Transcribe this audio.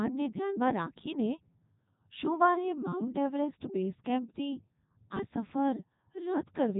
ધ્યાનમાં રાખીને, શું મારે માઉન્ટ એવરેસ્ટ બેઝ કેમ્પની આ સફર રદ કરવી